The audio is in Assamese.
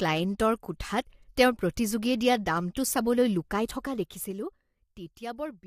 ক্লায়েণ্টৰ কোঠাত তেওঁৰ প্ৰতিযোগীয়ে দিয়া দামটো চাবলৈ লুকাই থকা দেখিছিলো তেতিয়া বৰ